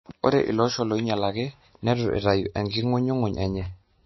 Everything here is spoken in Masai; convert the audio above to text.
Ore iloshon loinyialaki netu itayu enkingunyunguny enye .